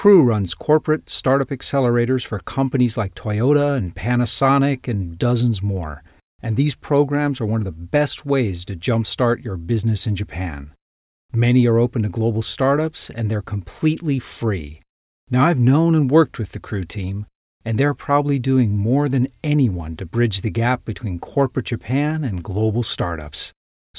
Creww runs corporate startup accelerators for companies like Toyota and Panasonic and dozens more. And these programs are one of the best ways to jumpstart your business in Japan. Many are open to global startups and they're completely free. Now, I've known and worked with the Creww team, and they're probably doing more than anyone to bridge the gap between corporate Japan and global startups.